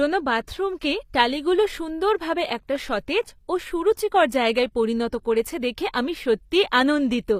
পুরনো বাথরুমকে টালিগুলো সুন্দরভাবে একটা সতেজ ও সুরুচিকর জায়গায় পরিণত করেছে দেখে আমি সত্যিই আনন্দিত!